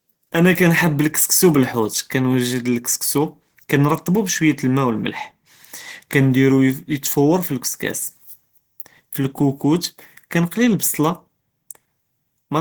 אנא כנחבּ לכּסכּסו בּלחוּת، כנוג׳ד לכּסכּסו כנרטבו בשוִיָה אלמא ואלמֶלח، כנדירו יתפוּר פלאכסכּאס، פלאכּוקוט נקּלי לבּצְלָה,